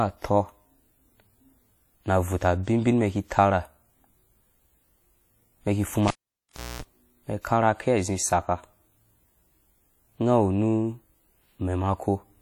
atɔ na abuuta bubin mɛn ki tara mɛn ki fuma mɛn ka rhe ake ha zi saka ngawu nu memako